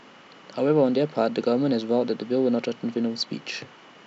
however on their part the government has vowed that the bill will not threaten freedom of speech